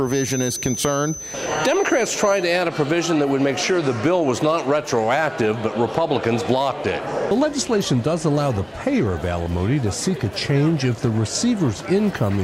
provision is concerned, Democrats tried to add a provision that would make sure the bill was not retroactive, but Republicans blocked it. The legislation does allow the payer of alimony to seek a change if the receiver's income